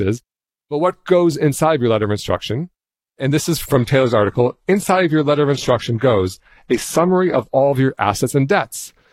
is. But what goes inside of your letter of instruction? And this is from Taylor's article inside of your letter of instruction goes a summary of all of your assets and debts,